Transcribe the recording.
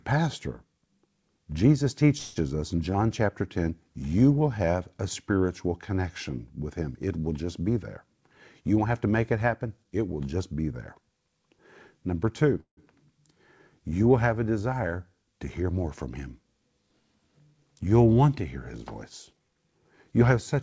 pastor, Jesus teaches us in John chapter 10 you will have a spiritual connection with Him. It will just be there. You won't have to make it happen, it will just be there. Number two, you will have a desire to hear more from Him. You'll want to hear His voice. You'll have such